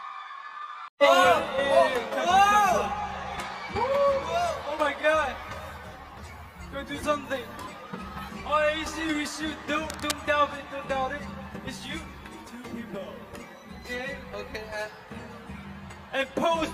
오! 오! 오! 오! 오 마이 갓. Go do something. Oh, it's you, it's you. Don't, don't doubt it, don't doubt it. It's you, two people. Okay, okay. Uh. And pose